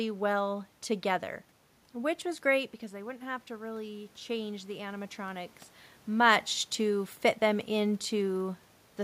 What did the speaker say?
well together, which was great because they wouldn't have to really change the animatronics much to fit them into the